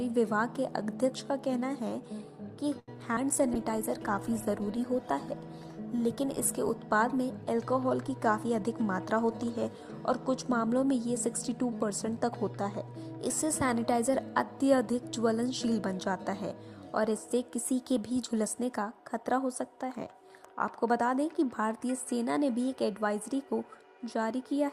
विभाग के अध्यक्ष का कहना है कि हैंड सैनिटाइज़र काफ़ी ज़रूरी होता है लेकिन इसके उत्पाद में अल्कोहल की काफ़ी अधिक मात्रा होती है और कुछ मामलों में ये 62 परसेंट तक होता है इससे सैनिटाइज़र अत्यधिक ज्वलनशील बन जाता है और इससे किसी के भी झुलसने का खतरा हो सकता है आपको बता दें कि भारतीय सेना ने भी एक एडवाइजरी को जारी किया